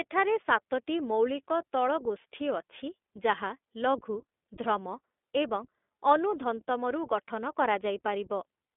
ସେଠାରେ ସାତଟି ମୌଳିକ ତଳ ଗୋଷ୍ଠୀ ଅଛି ଯାହା ଲଘୁ, ଧ୍ରମ ଏବଂ ଅନୁଧନ୍ତମରୁ ଗଠନ କରାଯାଇପାରିବ ।